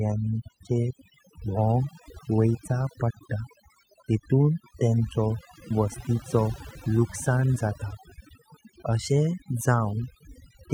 जाग्यांगर भोंवंक वैच्याक पडता हीतून तेंचो वस्तिचो लुकसान जाता। अशे जावन